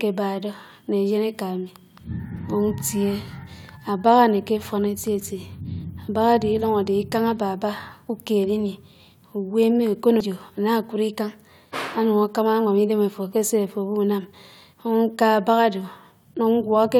ñké bá ñné átén ékámí. m̃áñ ñtié. Ábák ánéké áfón étieti. Ábǎk ádé ílùn ádé íkáñ ábábá ùked íní, ùgwémé. ákònòjò ánákùd íkáñ ánùñ ákámá ñnùñ ngwó ké